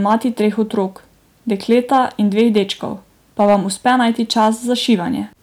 mati treh otrok, dekleta in dveh dečkov, pa vam uspe najti čas za šivanje.